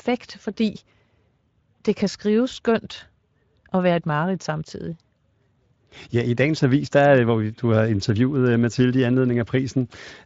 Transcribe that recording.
perfekt, fordi det kan skrives skønt og være et mareridt samtidig. Ja, i dagens avis, der, øh, hvor du har interviewet øh, Mathilde i anledning af prisen,